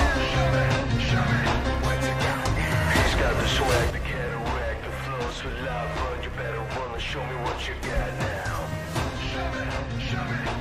Show me, show me what you got now